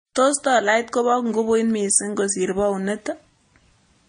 Tos' tolait koboo ngubut misiing' kosir paunit ii